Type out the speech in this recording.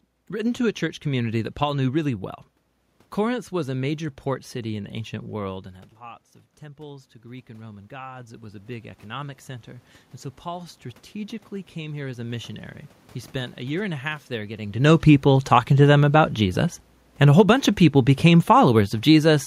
written to a church community that Paul knew really well. Corinth was a major port city in the ancient world and had lots of temples to Greek and Roman gods. It was a big economic center. And so Paul strategically came here as a missionary. He spent a year and a half there getting to know people, talking to them about Jesus. And a whole bunch of people became followers of Jesus